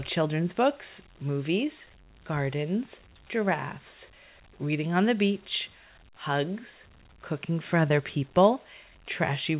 children's books, movies, gardens, giraffes, reading on the beach, hugs, cooking for other people, trashy